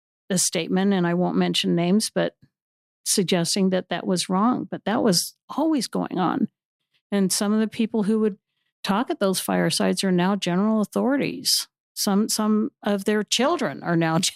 a statement, and I won't mention names, but suggesting that that was wrong. But that was always going on. And some of the people who would talk at those firesides are now general authorities. Some, some of their children are now